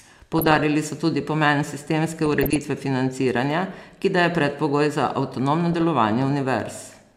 Poudarili so tudi pomen sistemske ureditve financiranja, ki da je predpogoj za avtonomno delovanje univerz.